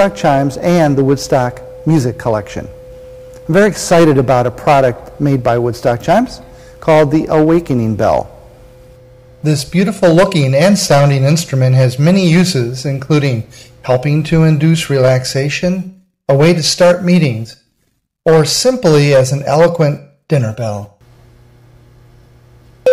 Chimes and the Woodstock Music Collection. I'm very excited about a product made by Woodstock Chimes called the Awakening Bell. This beautiful looking and sounding instrument has many uses, including helping to induce relaxation, a way to start meetings, or simply as an eloquent dinner bell.